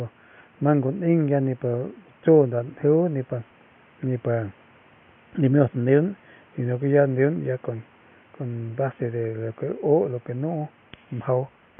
mang guneng ya nip tsu nda njeu nip nip a dimiut neung si no ke ya neung kun base de lo ke u lo ke nuu mjau